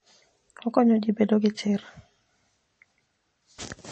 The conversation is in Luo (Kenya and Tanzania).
Okonyo ji bedo gi chir.